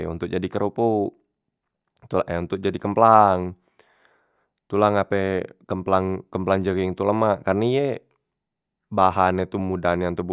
ontok jadi keropok, tu la akhirnyo jadi kemplang. Tu la ngape kemplang kemplang jering tu lemak, karne ye bahannyo tu modah nian toboh